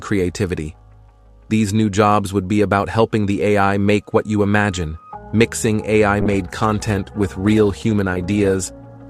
creativity. These new jobs would be about helping the AI make what you imagine, mixing AI made content with real human ideas,